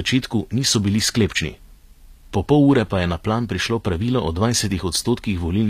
začetku niso bili sklepčni, po pol ure pa je na plan prišlo pravilo o dvajsetih odstotkih volilnih